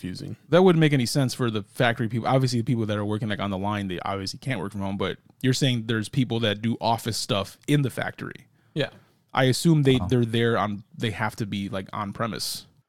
confusing. That wouldn't make any sense for the factory people. Obviously, the people that are working like on the line, they obviously can't work from home. But you're saying there's people that do office stuff in the factory. Yeah, I assume they oh. they're there on. They have to be like on premise,